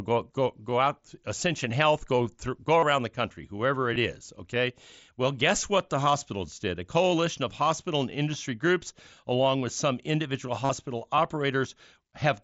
go go go out Ascension Health, go through, go around the country, whoever it is. Okay, well, guess what the hospitals did? A coalition of hospital and industry groups, along with some individual hospital operators, have